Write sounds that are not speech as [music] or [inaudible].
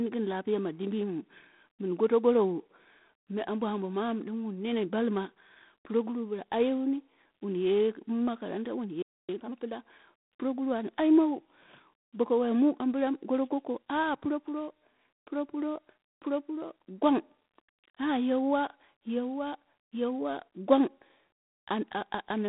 gin lapiya ma dimbiyimu. Mun goto gorowu, me ambo ambo mamu din wun nen balma puroguru bla aye wuno, wun ye ni makaranta wun ye kamo pla puroguru an aimawu. Boko wai mu bambiram goro goko a a puropuro puro puro puro puro gwang a a yewa yewa, yewa gwang, an. [hesitation] Ana